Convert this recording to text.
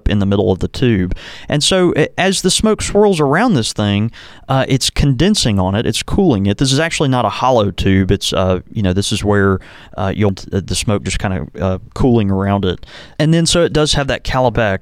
in the middle of the tube. And so as the smoke swirls around this thing, uh, it's condensing on it, it's cooling it. This is actually not a hollow tube. It's, uh, you know, this is where uh, you'll the smoke just kind of uh, cooling around it. And then so it does have that calabash effect,